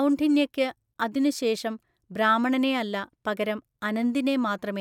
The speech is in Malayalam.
കൗണ്ഡിന്യക്ക് അതിനുശേഷം ബ്രാഹ്മണനെയല്ല പകരം അനന്തിനെ മാത്രമേ